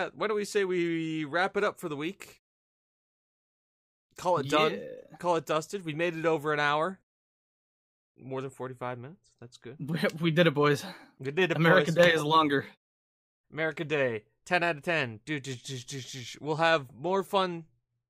that, why don't we say we wrap it up for the week? Call it done. Yeah. Call it dusted. We made it over an hour. More than 45 minutes. That's good. We, did it, boys. We did it. America boys. Day is longer. America Day, 10 out of 10. We'll have more fun